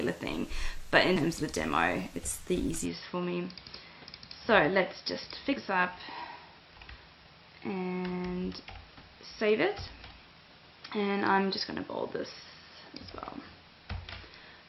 thing, but in terms of the demo, it's the easiest for me. So let's just fix this up and save it. And I'm just gonna bold this as well.